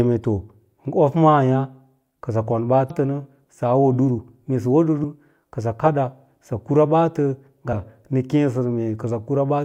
kem to of manyà kɚsɚ kon ɓaatɚ, ɓantɚ nɚ saa wo ɗuru mee sɚ wo ɗiwu nɚ sɚ kada sɚ kura baatɚ ngaa yadda nɚ kêêsɚ sɚ mee kɚsɚ kura ɓaatɚ